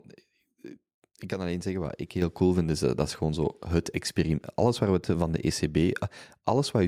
ik kan alleen zeggen wat ik heel cool vind, is dat is gewoon zo het experiment. Alles waar we het van de ECB, alles wat je